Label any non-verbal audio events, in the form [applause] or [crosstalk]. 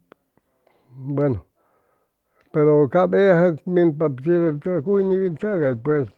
[hesitation] buenu pero cap ellajʉg minpap chili tʉgay cuy niwi tʉgay pues